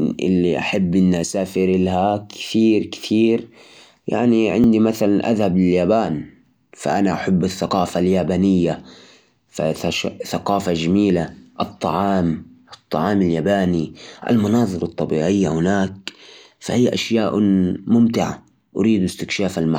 كنت أتمنى أزور اليابان. أحب ثقافتها المتنوعة وتاريخها الفني، وكمان أحب الطعام الياباني. أريد أستمتع بمشاهدة المعابد الجميلة والطبيعة الخلابة، وكمان أتعلم عن اسلوب حياتهم المميز. السفر